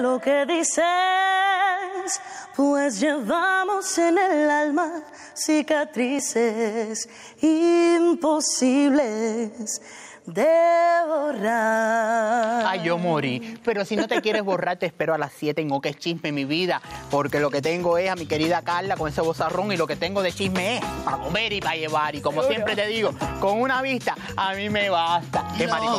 lo que dices, pues llevamos en el alma cicatrices imposibles de borrar. Ay, yo morí. Pero si no te quieres borrar, te espero a las 7 en que Chisme, mi vida. Porque lo que tengo es a mi querida Carla con ese bozarrón y lo que tengo de chisme es para comer y para llevar. Y como siempre te digo, con una vista, a mí me basta. Qué